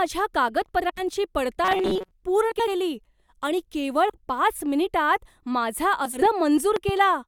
माझ्या कागदपत्रांची पडताळणी पूर्ण केली आणि केवळ पाच मिनिटांत माझा अर्ज मंजूर केला!